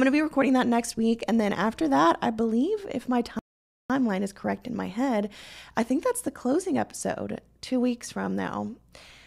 going to be recording that next week. And then after that, I believe, if my timeline is correct in my head, I think that's the closing episode two weeks from now